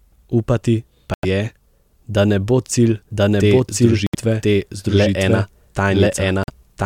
Upati pa je, da ne bo cilj te združitve le ena tajnica,